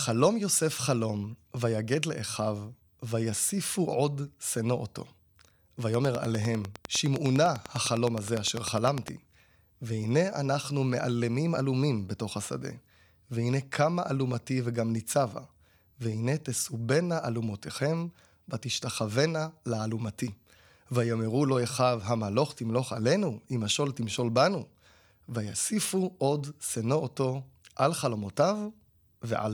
ויחלום יוסף חלום, ויגד לאחיו, ויסיפו עוד שנא אותו. ויאמר עליהם, שמעו נא החלום הזה אשר חלמתי. והנה אנחנו מעלמים עלומים בתוך השדה. והנה קמה אלומתי וגם ניצבה. והנה תסובנה אלומותיכם, ותשתחוונה לאלומתי. ויאמרו לו אחיו, המלוך תמלוך עלינו, אם השול תמשול בנו. ויסיפו עוד שנא אותו על חלומותיו ועל